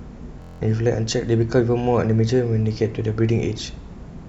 and if left unchecked they become even more unmanageable when they get to their breeding age